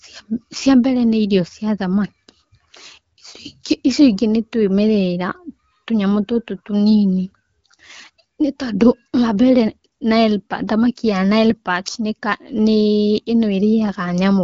Cia mbere nĩ irio cia thamaki, icio ingĩ nĩ twĩmwerera, tũnyamũ tũtũ tũnini, nĩ tondũ wa mbere thamaki ya Nile Perch nĩ ĩno ĩrĩaga nyamũ,